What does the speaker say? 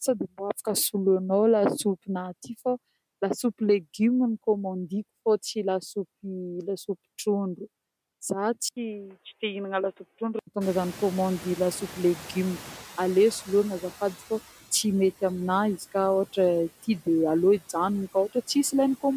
sô de mbô afaka soloanô lasopy nah ty fô lasopy légume nikômandiky fô tsy lasopy lasopy trondro. Zah tsy tie ihinagna lasopy trondro nahatonga zah nikômandy lasopy légume, aleo soloagna azafady fô tsy mety aminah izy koà ôhatra ty de aleo hijanogna koa ôhatra tsisy le